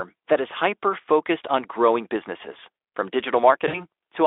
that is hyper focused on growing businesses, from digital marketing to